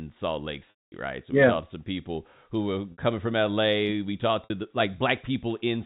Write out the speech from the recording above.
Salt Lake City, right? So we yeah. talked to some people who were coming from LA. We talked to the, like black people in